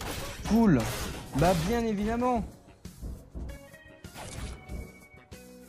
cool Bah bien évidemment